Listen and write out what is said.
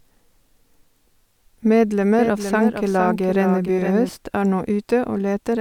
Medlemmer av sankelaget Rennebu Øst er nå ute og leter